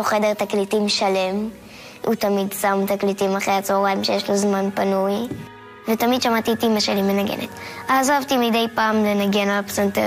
לו חדר תקליטים שלם. הוא תמיד שם תקליטים אחרי הצהריים שיש לו זמן פנוי, ותמיד שמעתי את אימא שלי מנגנת. עזבתי מדי פעם לנגן על הפסנתר